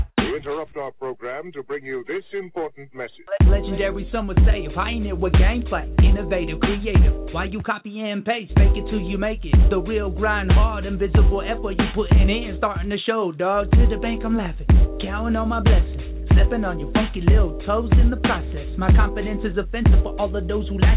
interrupt our program to bring you this important message. Legendary, some would say, a pioneer with gameplay. Innovative, creative. Why you copy and paste, fake it till you make it. The real grind, hard, invisible effort you putting in, starting to show, dog. To the bank, I'm laughing. Counting on my blessings. Stepping on your funky little toes in the process. My confidence is offensive for all of those who lack